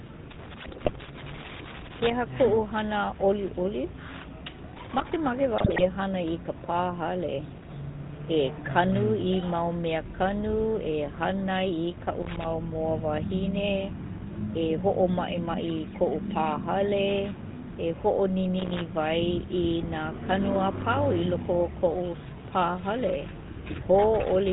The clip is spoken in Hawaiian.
He aha ko'u hana 'oli'oli? Mamake wau e hana i ka pāhale. E kanu i mau mea kanu, e hanai i ka'u mau moa wahine, e ho'oma'ema'e i ko'u pāhale, e ho'onininiwai i nā kanu apau i loko o ko'u pāhale. Hō'oli'oli